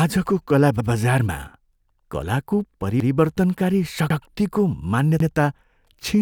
आजको कला बजारमा कलाको परिवर्तनकारी शक्तिको मान्यता क्षीण